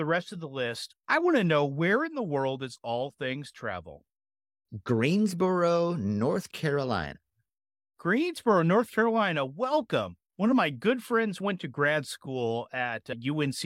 rest of the list, I want to know where in the world is all things travel? Greensboro, North Carolina. Greensboro, North Carolina. Welcome. One of my good friends went to grad school at UNC